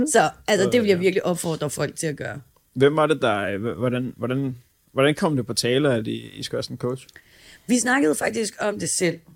Så altså, det vil jeg virkelig opfordre folk til at gøre. Hvem var det, der... Hvordan, hvordan, hvordan kom det på tale, at I, I skal sådan en coach? Vi snakkede faktisk om det selv,